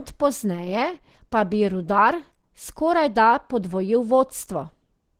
pozneje pa bi Rudar skorajda podvojil vodstvo.